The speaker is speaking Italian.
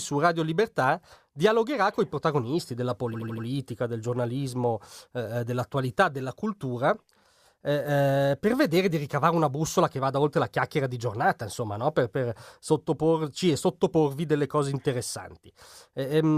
su Radio Libertà dialogherà con i protagonisti della politica, del giornalismo, eh, eh, dell'attualità, della cultura eh, eh, per vedere di ricavare una bussola che vada oltre la chiacchiera di giornata, insomma, no? per, per, sottoporci e sottoporvi delle cose interessanti. Eh, ehm,